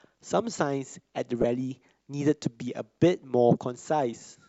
some signs at the rally needed to be a bit more concise